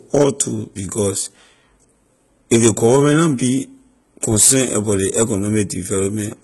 all two because of ley government na be concern about ley economic development